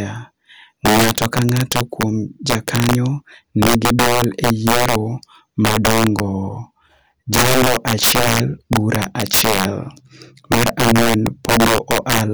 Ngato ka ngato kuom jakanyo nigi duol e yiero madongo, jalno achiel bura achiel. Mar angwen pogo ohala,